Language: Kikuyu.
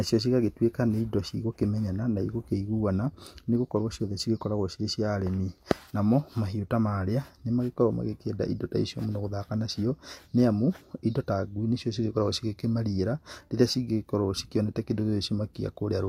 nacio cigagĩtuika nĩ indo cigũkĩmenyana na igũ kiuguana, nĩgũkorwo ciothe cigĩkoragwo cia arĩmi, namo mahiũ ta marĩa nĩmagĩkoragwo magĩkĩenda indo ta icio, nĩgũthaka nacio nĩ amu indo ta ngui nĩcio ikoragwo ikĩmarigĩra rĩrĩa rĩngĩkorwo cione kĩndũ gĩgũcimakia